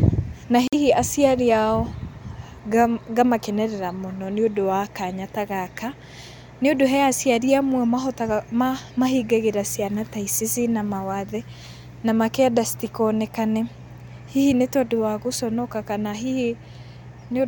Na hihi aciari ao ngamakenerera mũno nĩ ũndũ wa kanya ta gaka, nĩ ũndũ he aciari amwe mahotaga mahingagĩra ciana ta ici cina mawathe, na makenda citikonekane. Hihi nĩ tondũ wa gũconoka kana hihi nĩ